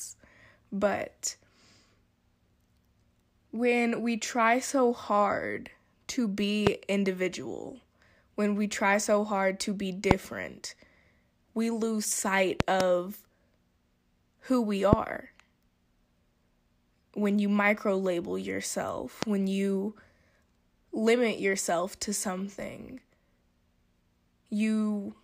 But when we try so hard to be individual, when we try so hard to be different, we lose sight of who we are. When you micro label yourself, when you limit yourself to something, you